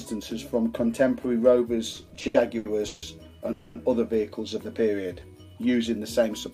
instances from contemporary Rovers, Jaguars and other vehicles of the period, using the same